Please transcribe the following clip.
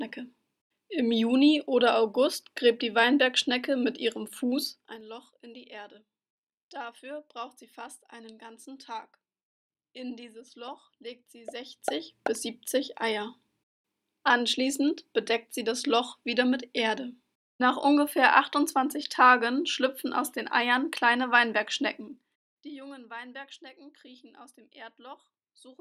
Im Juni oder August gräbt die Weinbergschnecke mit ihrem Fuß ein Loch in die Erde. Dafür braucht sie fast einen ganzen Tag. In dieses Loch legt sie 60 bis 70 Eier. Anschließend bedeckt sie das Loch wieder mit Erde. Nach ungefähr 28 Tagen schlüpfen aus den Eiern kleine Weinbergschnecken, die jungen Weinbergschnecken kriechen aus dem Erdloch, suchen